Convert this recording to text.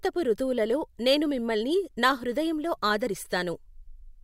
రుతువులలో, నేను మిమ్మల్ని నా హృదయంలో ఆదరిస్తాను.